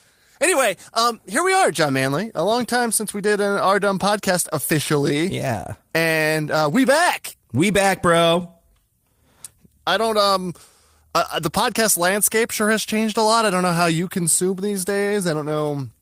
Anyway, um, here we are, John Manley. A long time since we did an R Dumb podcast officially. Yeah. And uh, we back. We back, bro. I don't um uh, uh, the podcast landscape sure has changed a lot. I don't know how you consume these days. I don't know